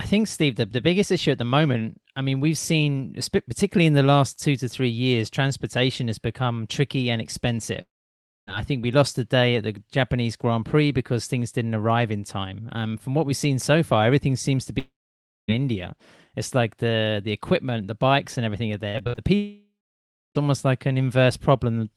think, Steve, the, the biggest issue at the moment, I mean, we've seen, particularly in the last two to three years, transportation has become tricky and expensive. I think we lost a day at the Japanese Grand Prix because things didn't arrive in time. Um, from what we've seen so far, everything seems to be India. It's like the the equipment, the bikes, and everything are there, but the people almost like an inverse problem